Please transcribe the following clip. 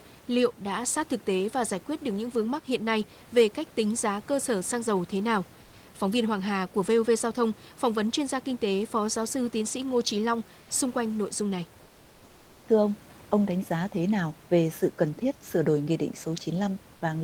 liệu đã sát thực tế và giải quyết được những vướng mắc hiện nay về cách tính giá cơ sở xăng dầu thế nào? Phóng viên Hoàng Hà của VOV Giao thông phỏng vấn chuyên gia kinh tế Phó Giáo sư Tiến sĩ Ngô Trí Long xung quanh nội dung này. Thưa ông, ông đánh giá thế nào về sự cần thiết sửa đổi Nghị định số 95 và Nghị